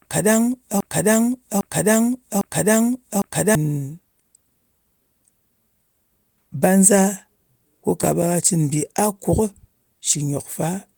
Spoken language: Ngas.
cɨn banza, ko ka ɓe a cɨn mbì akuk shɨ nyok fa,